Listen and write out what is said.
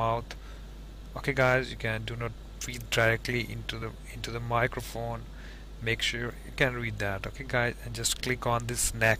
mouth okay guys you can do not feed directly into the into the microphone make sure you can read that okay guys and just click on this next